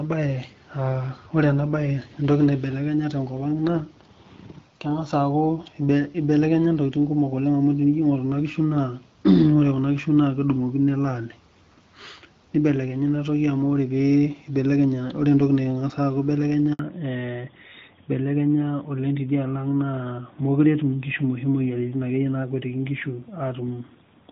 baye uh ore ena baye entoki naibelekenya tenkop ang naa keng'as aaku ibe ibelekenya intokiting kumok oleng amu tenijio aing'orr kuna kishu naa ore kuna kishu naa kedung'okino ele ale nibelekenya inatoki amu ore pee ibelekenya ore entoki nang'asi aaku ibelekenya eh ibelekenya oleng tiadialo ang naa mokure etum inkishu inoshi moyiaritin akeyie nakuetiki inkishu aatum